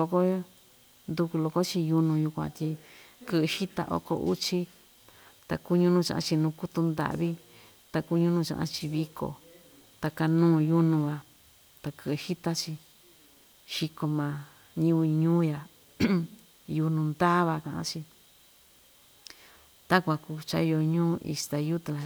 lokoi nduku loko‑chi yunu‑yukuan tyi kɨꞌɨ xita oko uchi takuñu nuu chaꞌa‑chi nuu kutundaꞌvi takuñu nuu chaꞌa‑chi viko, ta kanuu yunu van ta kɨꞌɨ xita‑chi xiko maa ñiyɨvɨ nuu ya yunu ndava kaꞌa‑chi takuan kuu chaa iyo ñuu ixtayutla